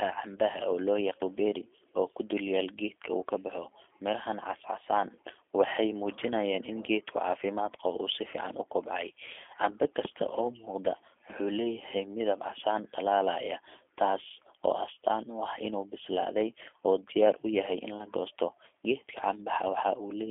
cambaha, oo loo yaqo berry, oo ku du lyaal geedka uu ka baxo. Mirahan cas-casan waxay muujinayaan in geedku caafimaad qabo oo si fiican u kobcay. Camba kasta oo muuqda waxuu leeyahay midab casaan dhalaalaya, taas oo astaan u ah inuu bislaaday oo diyaar u yahay in la goosto. Geedka cambaha waxa uu